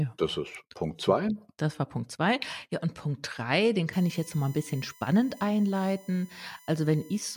Ja. Das ist Punkt zwei. Das war Punkt zwei. Ja, und Punkt drei, den kann ich jetzt noch mal ein bisschen spannend einleiten. Also wenn ich